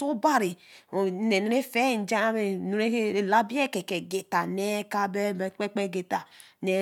obarẽ nnenu ɛfi-ɛh nja-ah be nu reke labii ɛkaka gita neekabi be kpenkpen gita nee